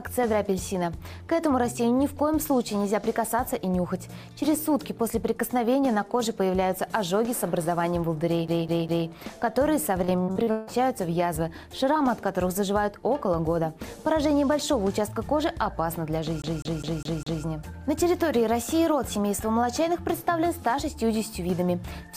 цедра апельсина. К этому растению ни в коем случае нельзя прикасаться и нюхать. Через сутки после прикосновения на коже появляются ожоги с образованием волдырей, которые со временем превращаются в язвы, шрамы от которых заживают около года. Поражение большого участка участка кожи опасно для жизни. На территории России род семейства молочайных представлен 160 видами.